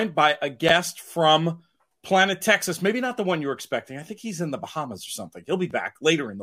by a guest from Planet Texas. Maybe not the one you were expecting. I think he's in the Bahamas or something. He'll be back later in the